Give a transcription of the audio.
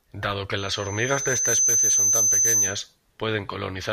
Dado que las hormigas de esta especie son tan pequeñas, pueden colonizar